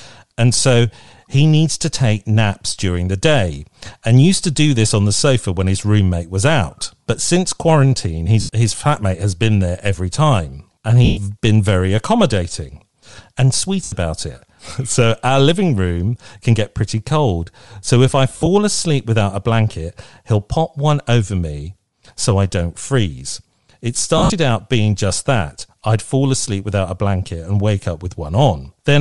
And so he needs to take naps during the day and used to do this on the sofa when his roommate was out. But since quarantine, his, his flatmate has been there every time and he's been very accommodating and sweet about it. So our living room can get pretty cold. So if I fall asleep without a blanket, he'll pop one over me so I don't freeze. It started out being just that, I'd fall asleep without a blanket and wake up with one on. Then